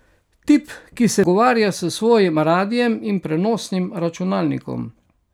Tip, ki se pogovarja s svojim radiem in prenosnim računalnikom.